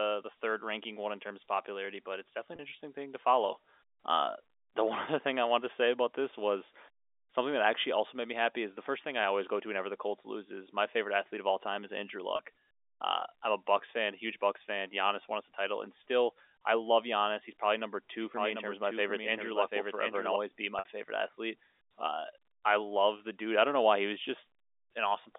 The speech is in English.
the the third ranking one in terms of popularity. But it's definitely an interesting thing to follow. Uh, the one other thing I wanted to say about this was Something that actually also made me happy is the first thing I always go to whenever the Colts lose is my favorite athlete of all time is Andrew Luck. Uh, I'm a Bucks fan, huge Bucks fan. Giannis won us a title, and still, I love Giannis. He's probably number two for me in terms of my favorites. Andrew Luck will forever and always be my favorite athlete. Uh, I love the dude. I don't know why he was just an awesome